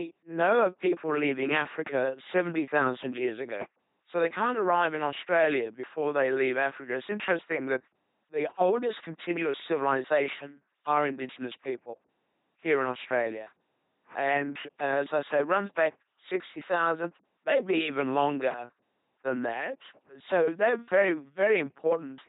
know of people leaving Africa 70,000 years ago. So they can't arrive in Australia before they leave Africa. It's interesting that the oldest continuous civilization are indigenous people here in Australia. And uh, as I say, it runs back 60,000, maybe even longer than that. So they're very, very important